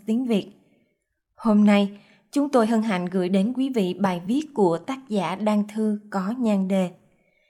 tiếng Việt. Hôm nay, chúng tôi hân hạnh gửi đến quý vị bài viết của tác giả Đăng Thư có nhan đề